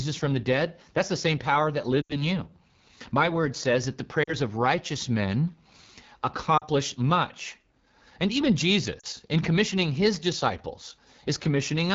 from the dead, that's the same power that lives you." My word says that the prayers of righteous men accomplish much. And even Jesus, in commissioning his disciples, is commissioning